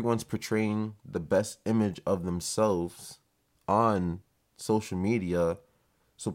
everyone's portraying the best image of themselves on social media. So